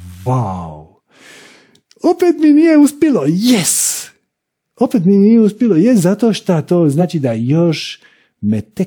wow. Opet mi nije uspilo yes! Opet mi nije uspilo yes, zato što to znači da još me tek